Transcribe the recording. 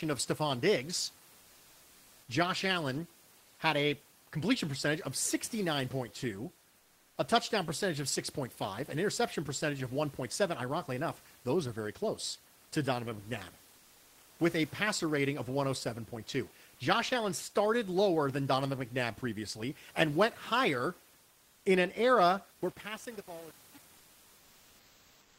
of Stefon Diggs, Josh Allen had a completion percentage of 69.2, a touchdown percentage of 6.5, an interception percentage of 1.7. Ironically enough, those are very close to Donovan McNabb with a passer rating of 107.2. Josh Allen started lower than Donovan McNabb previously and went higher in an era where passing the ball is easier. If Stefon